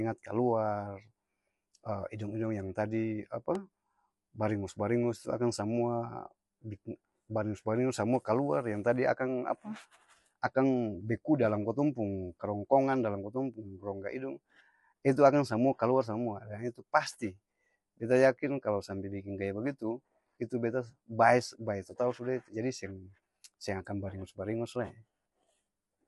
kaluar, idong-idong yang tadi apa? Baringos-baringos tu akang samua biking baringos-baringos samua kaluar yang tadi akang apa? Akang beku dalam kotong pung kerongkongan dalam kotong pung rongga idong, itu akang samua kaluar samua, deng itu pasti! Beta yakin kalo sampe biking kaya begitu, itu beta bae! Bae total suda itu, jadi seng seng-akan baringos-baringos lae.